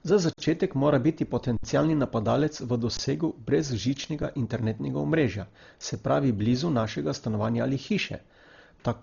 Za začetek mora biti potencialni napadalec v dosegu brezžičnega internetnega omrežja, se pravi blizu našega stanovanja ali hiše, tako